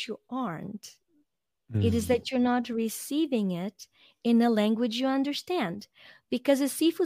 you aren't, Mm. It is mm. that you're not receiving it in a language you understand. Because if you